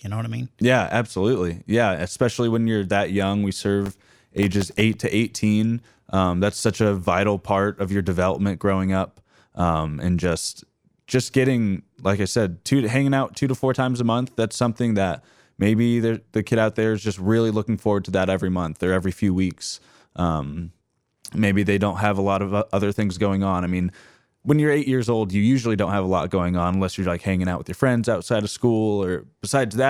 You know what I mean? Yeah, absolutely. Yeah, especially when you're that young. We serve ages 8 to 18 um, that's such a vital part of your development growing up, um, and just just getting, like I said, two hanging out two to four times a month. That's something that maybe the, the kid out there is just really looking forward to that every month or every few weeks. Um, maybe they don't have a lot of other things going on. I mean, when you're eight years old, you usually don't have a lot going on unless you're like hanging out with your friends outside of school. Or besides